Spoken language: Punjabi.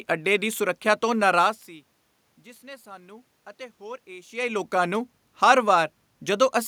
ਅੱਡੇ ਦੀ ਸੁਰੱਖਿਆ ਤੋਂ ਨਾਰਾਜ਼ ਸੀ, ਜਿਸ ਨੇ ਸਾਨੂੰ ਅਤੇ ਹੋਰ ਏਸ਼ੀਆਈ ਲੋਕਾਂ ਨੂੰ ਹਰ ਵਾਰ ਜਦੋਂ